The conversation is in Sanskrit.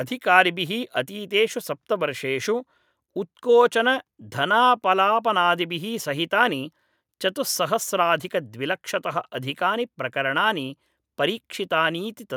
अधिकारिभिः अतीतेषु सप्तवर्षेषु उत्कोचनधनापलापादिभिः सहितानि चतुस्सहस्राधिकद्विलक्षतः अधिकानि प्रकरणानि परीक्षितानीति